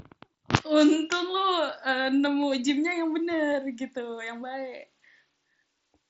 Untung lo eh, nemu gymnya yang bener gitu, yang baik.